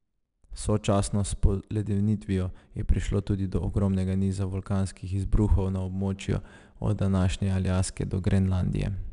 Sočasno s poledenitvijo je prišlo tudi do ogromnega niza vulkanskih izbruhov na območju od današnje Aljaske do Grenlandije.